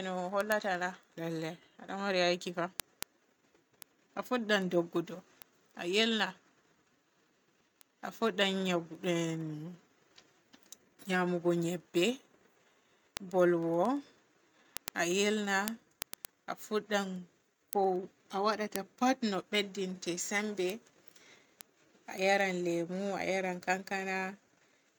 no hollata na, lallel aɗo maari aiki fa. A fuddan duggudu, a yelna, a fuddan yubdeem-nyamugu nyabbe, nbolwo, a yelna, a fuddan ko a waadata pat ɗo beddinte sembe, a yaran lemo, a yaran kankana,